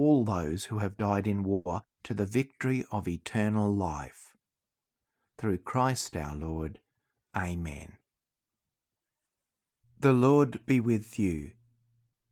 all those who have died in war to the victory of eternal life. Through Christ our Lord. Amen. The Lord be with you.